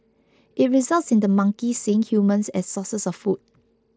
it results in the monkeys seeing humans as sources of food